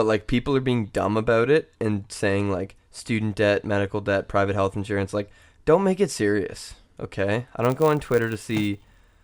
like people are being dumb about it and saying like student debt, medical debt, private health insurance. Like, don't make it serious, okay? I don't go on Twitter to see